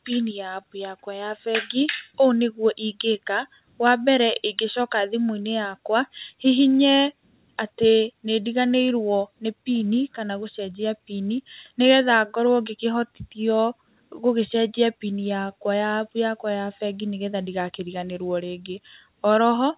PIN ya APP yakwa ya bengi ũũ nĩguo ingĩka. Wa mbere ingĩcoka thimu-inĩ yakwa hihinye atĩ nĩ ndiganĩrwo nĩ PIN kana gũcenjia PIN nĩgetha ngorwo ngĩkĩhotithio gũgĩcenjia PIN yakwa ya APP yakwa ya bengi nĩgetha ndigakĩriganĩrwo rĩngĩ. Oroho